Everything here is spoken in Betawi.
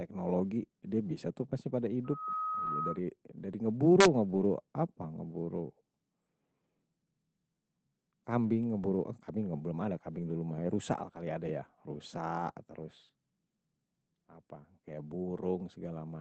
teknologi, dia bisa tuh pasti pada hidup. Jadi dari ngeburuh, ngeburuh apa ngeburuh kambing, ngeburuh, eh kambing, belum ada kambing dulu. Rusa lah kali ada ya, rusa, terus kayak burung segala